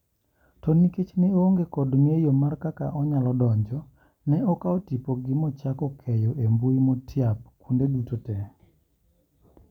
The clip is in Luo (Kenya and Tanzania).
To nikech ne oonge kod ngeyo mar kaka onyalo donjo ,ne okaw tipogi mochako keyo embui motiap kuonde duto te.